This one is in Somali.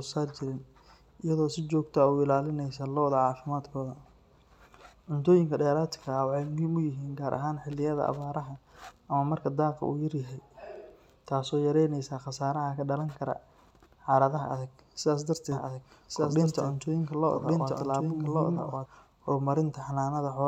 wax-soosaar jirin, iyadoo si joogto ah u ilaalinaysa lo’da caafimaadkooda. Cuntooyinka dheeraadka ah waxay muhiim u yihiin gaar ahaan xilliyada abaaraha ama marka daaqa uu yaryahay, taasoo yareynaysa khasaaraha ka dhalan kara xaaladaha adag. Sidaas darteed, kordhinta cuntooyinka lo’da waa tallaabo muhiim u ah horumarinta xanaanada